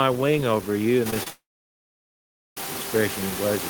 wing over you, and this expression was